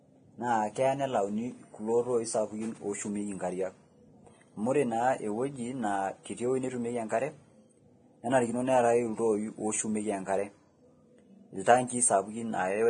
naa keya nelayuni kulo toi sapukin oshumieki nkariak amu ore naa eweuji naa kiti ewueji netumieki enkare kenarikino neetae iltoi sapukin oshumieki enkare , iltankii sapukin laa